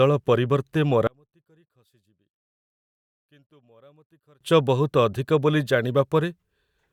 ବଦଳ ପରିବର୍ତ୍ତେ ମରାମତି କରି ଖସିଯିବି, କିନ୍ତୁ ମରାମତି ଖର୍ଚ୍ଚ ବହୁତ ଅଧିକ ବୋଲି ଜାଣିବା ପରେ